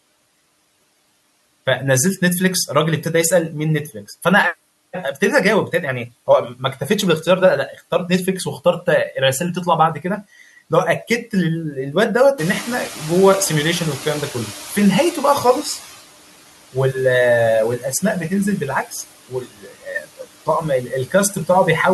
فنزلت نتفليكس الراجل ابتدى يسال مين نتفليكس فانا ابتديت اجاوب ابتديت يعني هو ما اكتفيتش بالاختيار ده لا اخترت نتفليكس واخترت الرسائل اللي بتطلع بعد كده لو اكدت لل- للواد دوت ان احنا جوه سيميوليشن والكلام ده كله في نهايته بقى خالص وال والاسماء بتنزل بالعكس والطقم الكاست بتاعه بيحاول